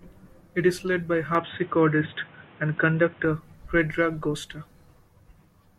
It is led by harpsichordist and conductor Predrag Gosta.